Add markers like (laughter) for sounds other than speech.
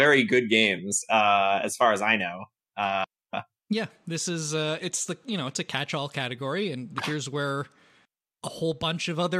very good games, uh, as far as I know. Uh, yeah, this is uh, it's the you know it's a catch-all category, and (laughs) here's where a whole bunch of other